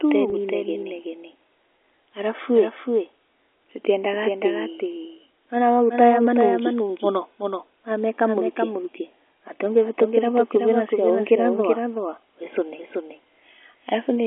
gũte ninegene alafu ĩĩ citĩendaga atĩ nĩ wona maguta aya manungi mũno aya mekamũrukĩ atĩ ũngĩbĩtũkĩra bakubĩ nacio ũngĩrathwa wĩcũne alafu nĩ